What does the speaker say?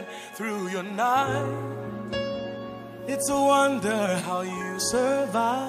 through your night. It's a wonder how you survived.